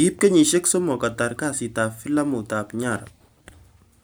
Kiip kenyisiek somok ketaar kasiit ap filamut ap 'Nyara'